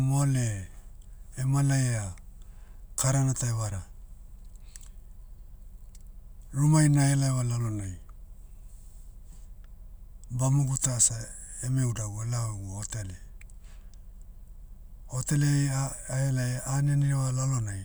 moale, emalaia, karana ta evara. Rumai na helaiva lalonai, bamogu ta seh eme udagu elaohagu hotele. Hotelei ah- ahelai anianiva lalonai,